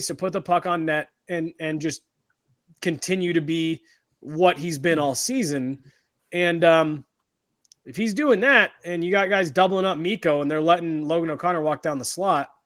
to put the puck on net and and just continue to be what he's been all season. And um, if he's doing that, and you got guys doubling up Mikko, and they're letting Logan O'Connor walk down the slot,